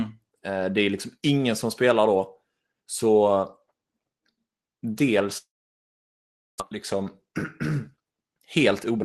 Mm. Det är liksom ingen som spelar då. Så dels liksom helt